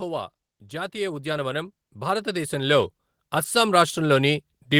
జాతీయ ఉద్యానవనం భారతదేశంలో అస్సాం రాష్ట్రంలోని